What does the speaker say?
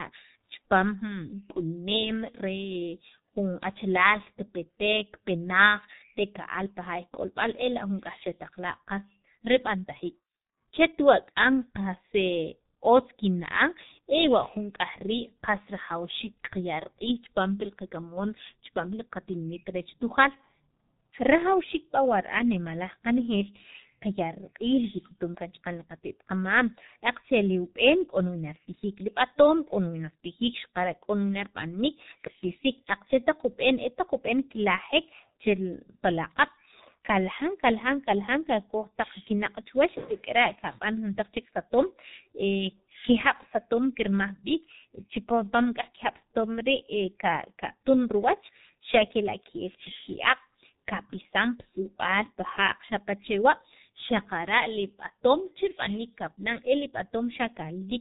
chipaam jun k'ulneem re jun achalaal kipetek, kipe naj re ka'al pi jaay k'olb'al ela' jun k'aj chetaq la' qas rib'antajiik chetwa' k'an qas otz kina'an ewa' jun k'aj rii' qas rajawxiik qaya' riq'iij chipaam li qakamoon chipaam li qatinimit reech Tujaal rajawxiik b'awa' ra'aj nemalaj qanejeel qaya' riq'iij li kik'utum chaqan li qate't qamam aqache li ub'en k'on wii' nan ritijiik, li b'atoom k'o wii' nan ritjiik xaqara' rib'aniik, ripisiik aqache' taq ub'een e taq ub'en kilajek che pa la q'ab' kalajan kalajan kalajan kakoj taq kinaq' chu wach tek'ara' kab'an nik'yaj chek satoom, kijab' satoom kirmaj b'iik chipaam nik'yaj kijab' satom rii' ka qatun riwach xa' kela' ke' ki'ab' qapisan pi sub'aal, pi ja'q xapa' chewa' xaqara' li b'atoom che rib'aniik kab'anan el li b'atoom xa' kaliik'